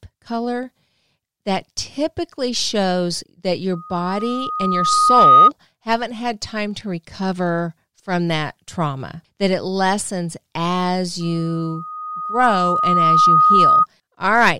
color, that typically shows that your body and your soul haven't had time to recover from that trauma, that it lessens as you grow and as you heal. All right,